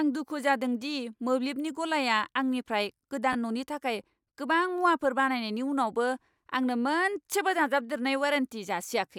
दुखु जादों दि मोब्लिबनि गलाया आंनिफ्राय गोदान न'नि थाखाय गोबां मुवाफोर बायनायनि उनावबो आंनो मोनसेबो दाजाबदेरनाय वारेन्टि जासियाखै!